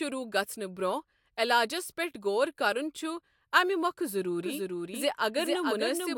شروٗع گژھنہٕ برٛونٛہہ علاجَس پیٹھ غور کرُن چھُ اَمہِ مۄکھٕ ضروٗری زِ اگر نہٕ مُنٲسِب